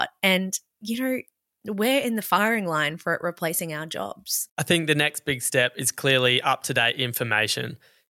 And you know, we're in the firing line for it replacing our jobs. I think the next big step is clearly up to date information.